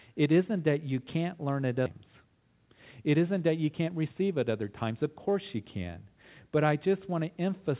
It isn't that you can't learn at other times. It isn't that you can't receive at other times. Of course you can. But I just want to